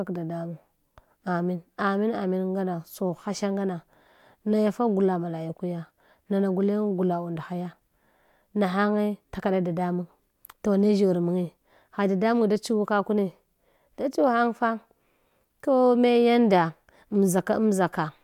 dadamang amin amin amin ngama so hasha ngama nayifa gula malaikuya nana gulong gula undhaya nahanye takada dadamang toh ne ʒshor mangi ha dadamang da chuwu kakune da chu hang fa kome yanda amʒaka amʒaka